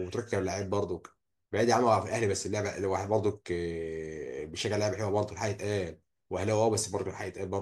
وتركب اللعيب برضك بعيد يا عم هو في الاهلي بس اللعبه لو واحد برضك آه، بيشجع لعيبه حلوه برضه الحق يتقال واهلاوي اه بس برضه الحق يتقال